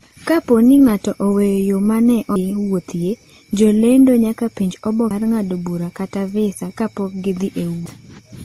Kapo ni ng’ato oweyo yo ma ne wuothoe, jolendo nyaka penj oboke mar ng’ado bura kata visa kapok gidhi e